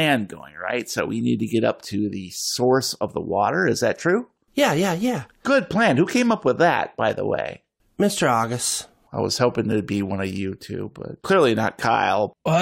going, right? So we need to get up to the source of the water. Is that true? Yeah, yeah, yeah. Good plan. Who came up with that, by the way? Mr. August. I was hoping to be one of you two, but clearly not Kyle. What?